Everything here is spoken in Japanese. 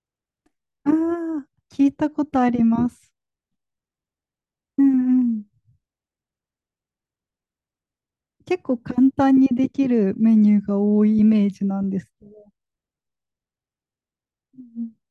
ああー、聞いたことあります。うんうん。結構簡単にできるメニューが多いイメージなんですけど。